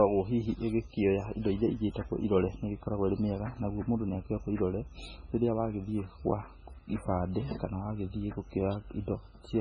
hihi ĩgĩkĩoya indo iria igĩtagwo irore nĩ ĩgĩkoragwo ĩrĩ mĩega, naguo mũndũ nĩ akĩoyagwo irore rĩrĩa wagĩthiĩ gwa ibandĩ kana wagĩthiĩ gũkĩoya indo iria